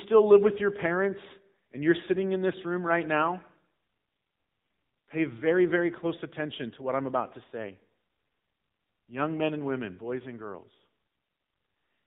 still live with your parents and you're sitting in this room right now, pay very, very close attention to what I'm about to say. Young men and women, boys and girls,